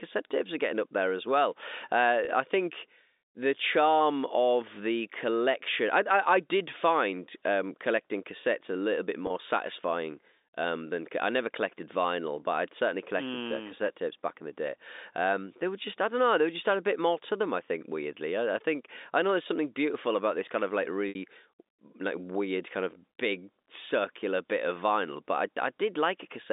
cassette tapes are getting up there as well. Uh, I think the charm of the collection. I I, I did find um, collecting cassettes a little bit more satisfying. Um, than I never collected vinyl, but I'd certainly collected mm. uh, hmm. cassette tapes back in the day. Um, they were just, I don't know, they were just had a bit more to them, I think, weirdly. I, I think, I know there's something beautiful about this kind of like really like weird kind of big circular bit of vinyl but I, I did like a cassette